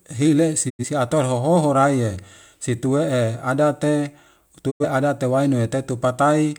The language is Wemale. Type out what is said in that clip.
hilei si atore hoho horaye si tue'e adate, tue'e adate wainuyetetupatai